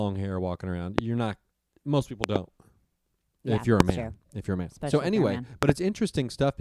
long hair walking around, you're not. Most people don't. Yeah, if you're a man, sure. if you're a man. Especially so anyway, but it's interesting stuff